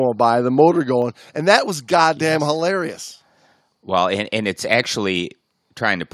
going by, the motor going, and that was goddamn yes. hilarious. Well, and, and it's actually trying to